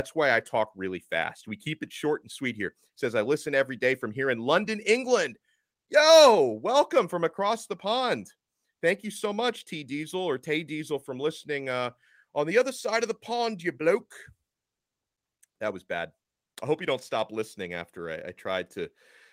That's why I talk really fast. We keep it short and sweet here. It says I listen every day from here in London, England. Yo, welcome from across the pond. Thank you so much, T Diesel or Tay Diesel, from listening uh, on the other side of the pond, you bloke. That was bad. I hope you don't stop listening after I, I tried to